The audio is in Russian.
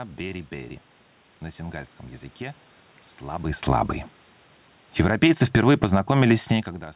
бери-бери. На сингальском языке «слабый-слабый». Европейцы впервые познакомились с ней, когда